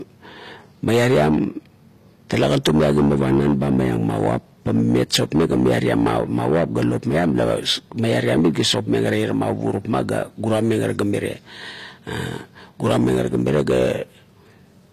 miaram, talekan tume agamarung panan ba maiang mavap, mamet sap meng, g miuaram mavap ga lop maiam ga miaviam it ga sapmeng irama kuop ga gurameng ga mirie gurameng ga mirie ga